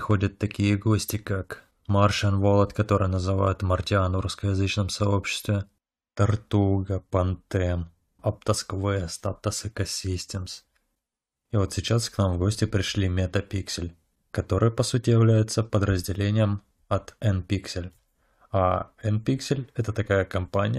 приходят такие гости, как Martian Волод, который называют Мартиан в русскоязычном сообществе, Тартуга, Пантем, Aptos Quest, Aptos Ecosystems. И вот сейчас к нам в гости пришли MetaPixel, который по сути является подразделением от NPixel. А NPixel это такая компания,